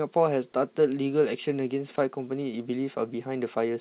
Singapore has started legal action against five companies it believes are behind the fires